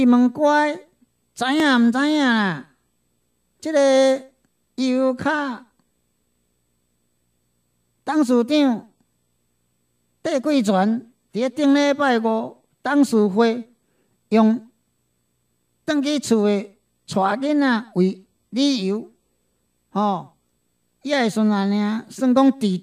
问乖，知影毋知影啦？即个尤卡董事长戴桂全伫顶礼拜五董事会，用登记厝诶，带囡仔为理由，吼。伊是算安尼，算讲迟